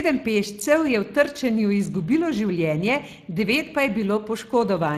Sedem peščev je v trčenju izgubilo življenje, devet pa je bilo poškodovanih.